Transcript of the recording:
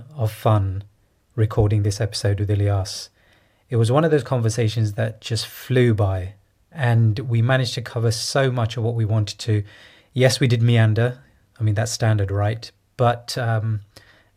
of fun recording this episode with Ilyas. It was one of those conversations that just flew by, and we managed to cover so much of what we wanted to. Yes, we did meander. I mean, that's standard, right? But um,